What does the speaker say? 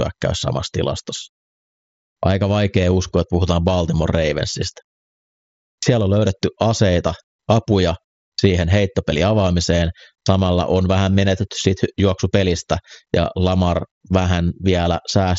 juoksuhyökkäys samassa tilastossa. Aika vaikea uskoa, että puhutaan Baltimore Ravensista. Siellä on löydetty aseita, apuja siihen heittopeli avaamiseen. Samalla on vähän menetetty sit juoksupelistä ja Lamar vähän vielä